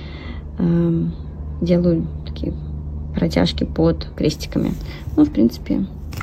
э, делаю такие протяжки под крестиками. Ну, в принципе,